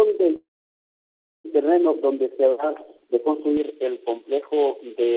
del terreno donde se va de construir el complejo deportivo que